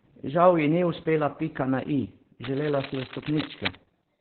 Žal ji ni uspela pika na i, želela si je stopničke.